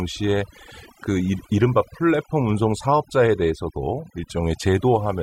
동시에 그 이른바 플랫폼 운송 사업자에 대해서도 일종의 제도화하면서